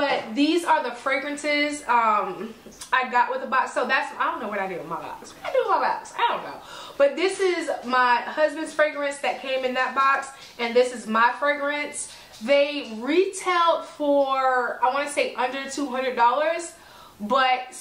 But these are the fragrances um, I got with the box. So that's, I don't know what I did with my box. What I do with my box? I don't know. But this is my husband's fragrance that came in that box. And this is my fragrance. They retailed for, I want to say under $200 but